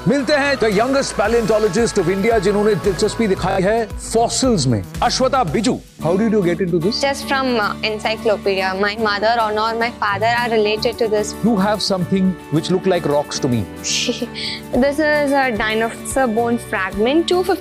मिलते हैं the youngest paleontologist of India जिन्होंने दिलचस्पी दिखाई है फॉसिल्स में Ashwatha Biju how did you get into this just from encyclopedia my mother और nor my father are related to this you have something which look like rocks to me this is a dinosaur bone fragment 252